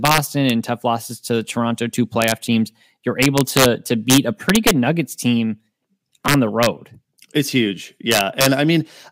Boston and tough losses to the Toronto, two playoff teams, you're able to to beat a pretty good Nuggets team on the road. It's huge. Yeah. And I mean,